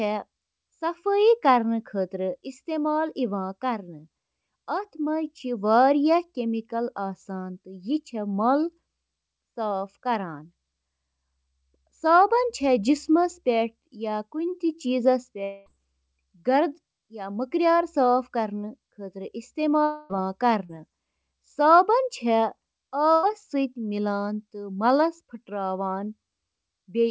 Dryer, چُھ اکھ electromechanical آلہ یُس نم مَس پیٹھ محیط یا گرم ہوا چُھ وایان تاکہِ مَس خۄشٕک کرنہٕ خٲطرٕ چُھ آبُک بخارات تیز گژھان۔ ڈرائر چِھ پرتھ سٹرینڈ اندر عارضی ہائیڈروجن بانڈن ہنٛز تشکیل تیز تہٕ کنٹرول کرتھ، مس ہنٛز شکل تہٕ اندازس پیٹھ بہتر کنٹرولس قٲبل